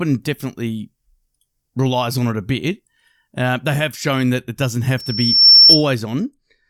definitely relies on it a bit. Uh, they have shown that it doesn't have to be always on.